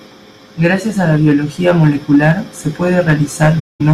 Gracias a la biología molecular se puede realizar diagnóstico